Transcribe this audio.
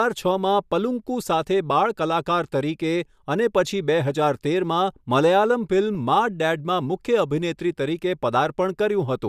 છમાં 'પલુંકુ' સાથે બાળ કલાકાર તરીકે અને પછી બે હજાર તેરમાં મલયાલમ ફિલ્મ 'માડ ડેડ' માં મુખ્ય અભિનેત્રી તરીકે પર્દાપણ કર્યું હતું.